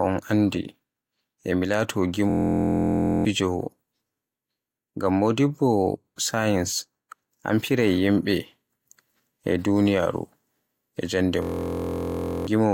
un anndi e mi laato gimowo fijowo. Ngam modibbo sayis amfiray yimbe e duniyaaru e jannde gimowo